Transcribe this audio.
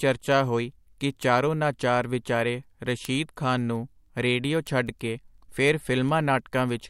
ਚਰਚਾ ਹੋਈ ਕਿ ਚਾਰੋਨਾਚਾਰ ਵਿਚਾਰੇ ਰਸ਼ੀਦ ਖਾਨ ਨੂੰ ਰੇਡੀਓ ਛੱਡ ਕੇ ਫੇਰ ਫਿਲਮਾਂ-ਨਾਟਕਾਂ ਵਿਚ